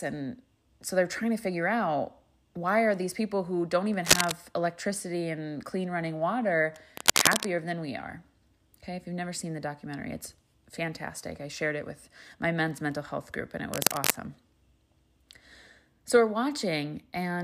And so they're trying to figure out why are these people who don't even have electricity and clean running water happier than we are? Okay, if you've never seen the documentary, it's fantastic. I shared it with my men's mental health group, and it was awesome. So we're watching, and